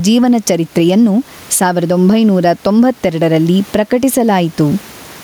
ಜೀವನಚರಿತ್ರೆಯನ್ನು ಸಾವಿರದಒಂಬೈನೂರ ತೊಂಬತ್ತೆರಡರಲ್ಲಿ ಪ್ರಕಟಿಸಲಾಯಿತು,